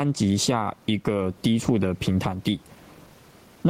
脊下一个低处的平坦地。那